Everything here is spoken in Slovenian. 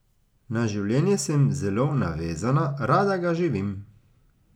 Na življenje sem zelo navezana, rada ga živim.